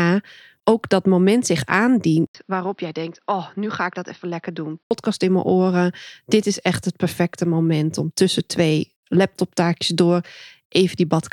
ook dat moment zich aandient waarop jij denkt: Oh, nu ga ik dat even lekker doen. Podcast in mijn oren. Dit is echt het perfecte moment om tussen twee laptoptaakjes door even die badkamer